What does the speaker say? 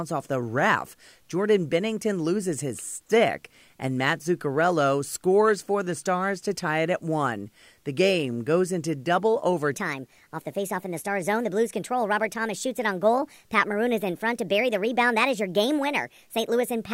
off the ref. Jordan Binnington loses his stick, and Matt Zuccarello scores for the Stars to tie it at one. The game goes into double overtime. Off the faceoff in the star zone, the Blues control. Robert Thomas shoots it on goal. Pat Maroon is in front to bury the rebound. That is your game winner. St. Louis and